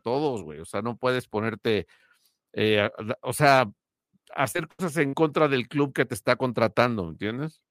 todos, güey, o sea, no puedes ponerte, eh, o sea, hacer cosas en contra del club que te está contratando, entiendes?